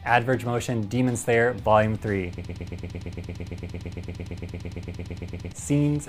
Adverge Motion Demon Slayer Volume 3. scenes